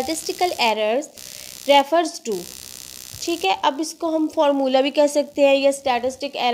statistical errors refers to ठीक है अब इसको हम फॉर्मूला भी कह सकते हैं या स्टैटिस्टिक एरर